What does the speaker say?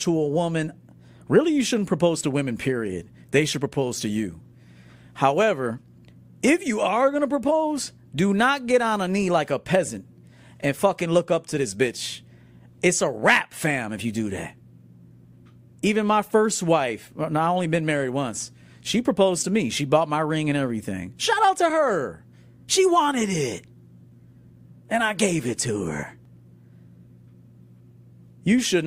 to a woman. Really, you shouldn't propose to women, period. They should propose to you. However, if you are going to propose, do not get on a knee like a peasant and fucking look up to this bitch. It's a wrap, fam, if you do that. Even my first wife, and I only been married once, she proposed to me. She bought my ring and everything. Shout out to her. She wanted it. And I gave it to her. You should